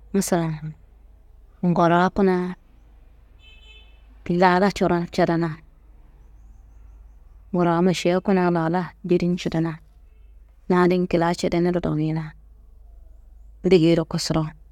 masalan nguraá kuna lala coron cadana, nguraá mašiya kuna lala jedin cadana, nadin kilia cadeniro dowuyina ndegeyiro kosorowo,